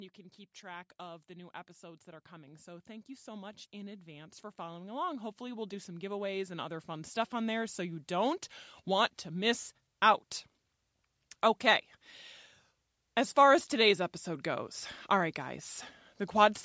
you can keep track of the new episodes that are coming. So thank you so much in advance for following along. Hopefully, we'll do some giveaways and other fun stuff on there so you don't want to miss out. Okay. As far as today's episode goes, all right, guys, the Quad